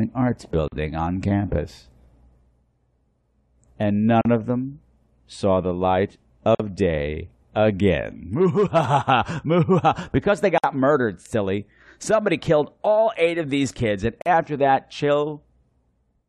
Arts Building on campus. And none of them saw the light of day again. because they got murdered, silly. Somebody killed all eight of these kids, and after that, chill.